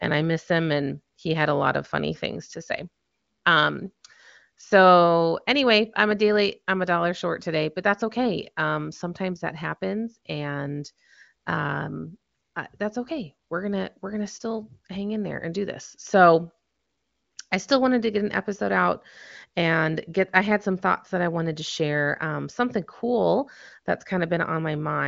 and I miss him and he had a lot of funny things to say. Um so anyway, I'm a daily I'm a dollar short today, but that's okay. Um sometimes that happens and um uh, that's okay. We're going to we're going to still hang in there and do this. So I still wanted to get an episode out and get I had some thoughts that I wanted to share. Um, something cool that's kind of been on my mind